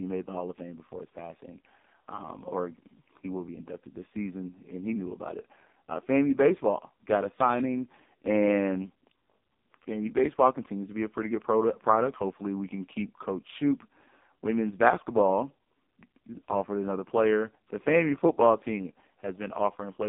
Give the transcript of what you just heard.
he made the Hall of Fame before his passing, um, or he will be inducted this season, and he knew about it. Uh, FAMU Baseball got a signing, and FAMU Baseball continues to be a pretty good product. product. Hopefully, we can keep Coach Shouppe. Women's basketball offered another player. The FAMU football team has been offering